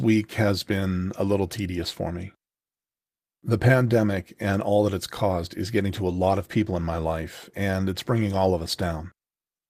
week has been a little tedious for me. The pandemic and all that it's caused is getting to a lot of people in my life, and it's bringing all of us down.